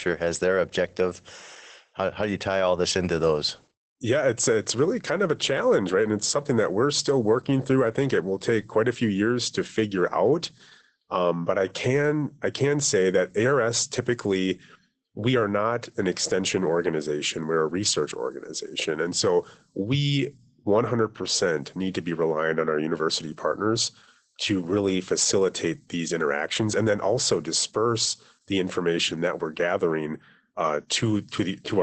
has their objective. How, how do you tie all this into those? Yeah, it's it's really kind of a challenge, right? And it's something that we're still working through. I think it will take quite a few years to figure out. Um, but I can I can say that ARS typically we are not an extension organization; we're a research organization, and so we 100% need to be reliant on our university partners to really facilitate these interactions, and then also disperse the information that we're gathering uh, to to the to